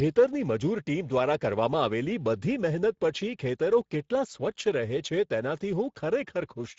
ખેતરની મજૂર ટીમ દ્વારા કરવામાં આવેલી બધી મહેનત પછી ખેતરો કેટલા સ્વચ્છ રહે છે તેનાથી હું ખરેખર ખુશ